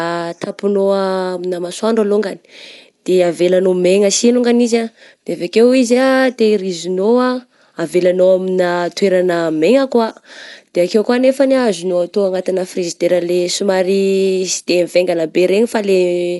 atampinao amigna masoandro alongany, de avelanao maigna sy longany izy ah, de avy akeo izy ah tehirizinao ah avelanao amigna toeragna maigna koà, de akeo nefany ah azonao atao anatigna frizidera le somary sy de mivaingana be regny fa le